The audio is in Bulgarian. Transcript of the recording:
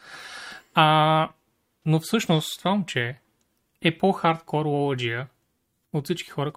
А, но всъщност това момче е по-хардкор лоджия от всички хора,